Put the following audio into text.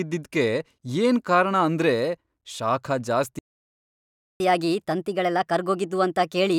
ಹೋಗಿದ್ದಿದ್ಕೆ ಏನ್ ಕಾರಣ ಅಂದ್ರೆ ಶಾಖ ಜಾಸ್ತಿ ಆಗಿ ತಂತಿಗಳೆಲ್ಲ ಕರ್ಗೋಗಿದ್ವು ಅಂತ ಕೇಳಿ